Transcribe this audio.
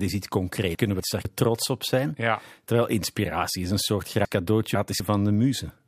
is iets concreets. Daar kunnen we trots op zijn. Ja. Terwijl inspiratie is een soort gratis cadeautje van de muze.